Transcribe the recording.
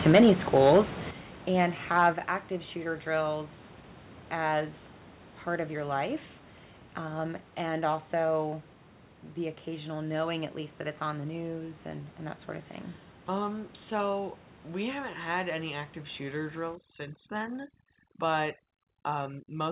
to many schools and have active shooter drills as part of your life? Um, and also the occasional knowing at least that it's on the news and, and that sort of thing. Um, so we haven't had any active shooter drills since then, but um, most of the